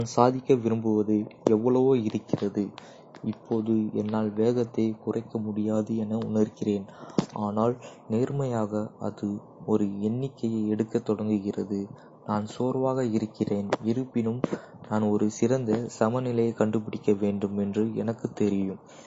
சாதிக்க விரும்புவது எவ்வளவோ இருக்கிறது, இப்போது என்னால் வேகத்தைக் குறைக்க முடியாது என உணர்கிறேன். ஆனால் நேர்மையாக, அது ஒரு எண்ணிக்கையை எடுக்கத் தொடங்குகிறது - நான் சோர்வாக இருக்கிறேன். இருப்பினும், நான் ஒரு சிறந்த சமநிலையைக் கண்டுபிடிக்க வேண்டும் என்று எனக்குத் தெரியும்.